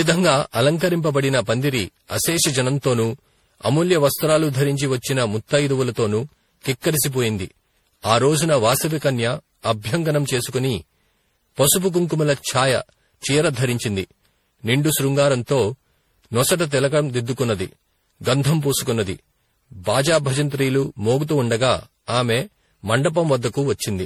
ఈవిధంగా అలంకరింపబడిన పందిరి అశేషజనంతోనూ అమూల్య వస్త్రాలు ధరించి వచ్చిన ముత్తయిదువులతోనూ క్రిక్కిరిసిపోయింది ఆ రోజున వాసవికన్య అభ్యంగనం చేసుకొని పసుపు కుంకుమల ఛాయ చీర ధరించింది నిండు శృంగారంతో నొసట తిలకం దిద్దుకొన్నది గంధం పూసుకొన్నది బాజాభజంత్రీలు మ్రోగుతూ వుండగా ఆమె మండపంవద్దకు వచ్చింది.